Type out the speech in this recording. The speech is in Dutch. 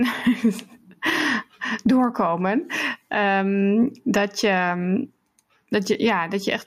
doorkomen. Ehm, dat, je, dat, je, ja, dat je echt